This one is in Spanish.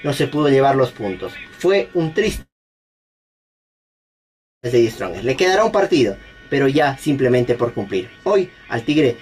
no se pudo llevar los puntos. Fue un triste de Strong. Le quedará un partido, pero ya simplemente por cumplir. Hoy al Tigre